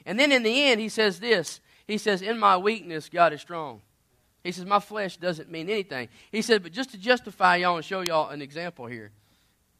And then in the end, he says this He says, In my weakness, God is strong. He says, My flesh doesn't mean anything. He said, But just to justify y'all and show y'all an example here.